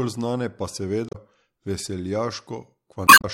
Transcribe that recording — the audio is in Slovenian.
znane pa seveda veseljaško kvantaške.